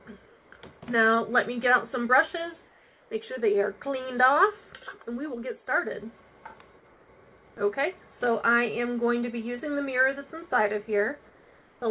Now, let me get out some brushes, make sure they are cleaned off, and we will get started. Okay, so I am going to be using the mirror that's inside of here. So